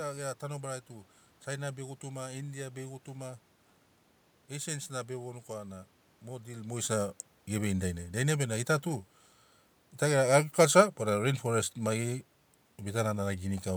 gera tanobara tu saina be gutuma india be gutuma eisians na be vonu korana mo dil mogesina ge veini dainai. Dainai benamo gita tu gita gera agrikalsa bona reinforest maigeri bitana nari ginikauri